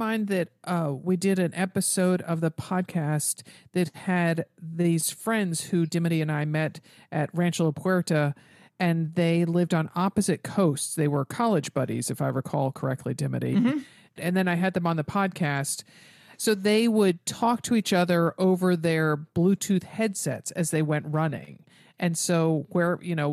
mind that uh, we did an episode of the podcast that had these friends who Dimity and I met at Rancho La Puerta, and they lived on opposite coasts. They were college buddies, if I recall correctly, Dimity. Mm-hmm. And then I had them on the podcast. So they would talk to each other over their Bluetooth headsets as they went running and so, where, you know,